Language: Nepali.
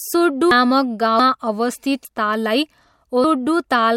ओस्सुडू नामक गाउँमा अवस्थित ताललाई ओस्सुडू ताल